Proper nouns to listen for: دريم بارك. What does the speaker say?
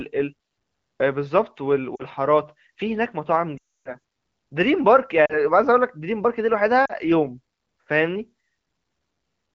ال آه، بالظبط وال والحارات في هناك مطاعم جامده دريم بارك يعني عايز اقول لك دريم بارك دي لوحدها يوم فاهمني